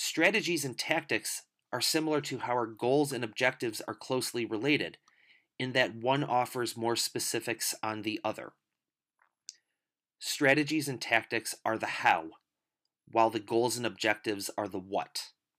Strategies and tactics are similar to how our goals and objectives are closely related, in that one offers more specifics on the other. Strategies and tactics are the how while the goals and objectives are the what.